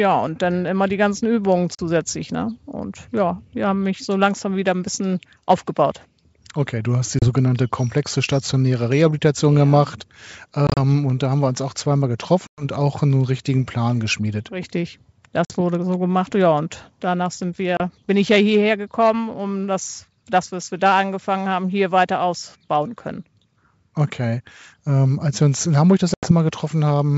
ja, und dann immer die ganzen Übungen zusätzlich, ne? Und ja, die haben mich so langsam wieder ein bisschen aufgebaut. Okay, du hast die sogenannte komplexe stationäre Rehabilitation ja. gemacht ähm, und da haben wir uns auch zweimal getroffen und auch einen richtigen Plan geschmiedet. Richtig, das wurde so gemacht, ja, und danach sind wir, bin ich ja hierher gekommen, um das, das was wir da angefangen haben, hier weiter ausbauen können. Okay. Ähm, als wir uns in Hamburg das Mal getroffen haben,